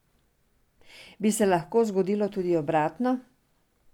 Bi se lahko zgodilo tudi obratno?